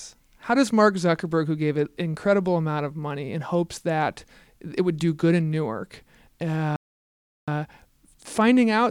How does Mark Zuckerberg, who gave an incredible amount of money in hopes that it would do good in Newark, uh, finding out